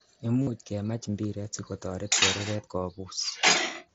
Imuch kemach mbiret sikotoret chereret kobus.